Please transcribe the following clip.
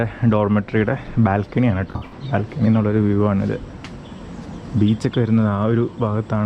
ഡോർമെട്രിയുടെ ബാൽക്കണിയാണ് കേട്ടോ ബാൽക്കണി എന്നുള്ളൊരു വ്യൂ ആണിത് ബീച്ചൊക്കെ വരുന്നത് ആ ഒരു ഭാഗത്താണെന്നാണ്